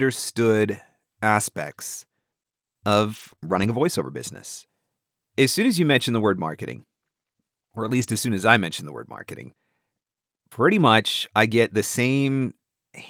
misunderstood aspects of running a voiceover business. As soon as you mention the word marketing, or at least as soon as I mention the word marketing, pretty much I get the same